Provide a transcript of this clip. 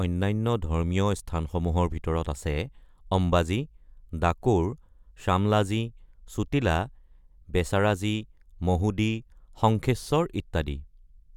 অন্যান্য ধৰ্মীয় স্থানসমূহৰ ভিতৰত আছে অম্বাজী, ডাকোৰ, শ্বামলাজী, চোটিলা, বেচাৰাজী, মহুদী, শংখেশ্বৰ ইত্যাদি।